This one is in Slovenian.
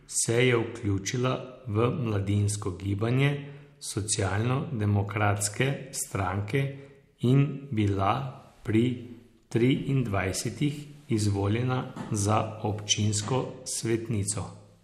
se je vključila v mladinsko gibanje socialno demokratske stranke in bila pri triindvajsetih izvoljena za občinsko svetnico.